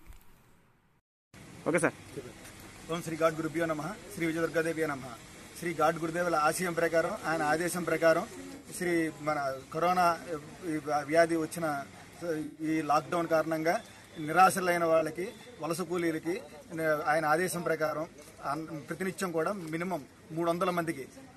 okay sir ఓం శ్రీ గాడ్ గురుభ్యో నమ శ్రీ విజయదుర్గాదేవి నమ శ్రీ గాడ్ గురుదేవుల ఆశయం ప్రకారం ఆయన ఆదేశం ప్రకారం శ్రీ మన కరోనా వ్యాధి వచ్చిన ఈ లాక్డౌన్ కారణంగా నిరాశలైన వాళ్ళకి వలస కూలీలకి ఆయన ఆదేశం ప్రకారం ప్రతినిత్యం కూడా మినిమం మూడు వందల మందికి